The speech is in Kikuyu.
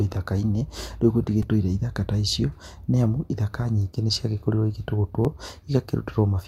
gĩthaka-inĩ rĩu gũtigĩtũire ithaka ta icio nĩamu ithaka nyingĩ nĩ cia gĩkorirwo igĩtũgũtwo igakĩrutĩrwo